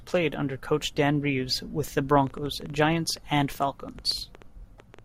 played under coach Dan Reeves with the Broncos, Giants, and Falcons.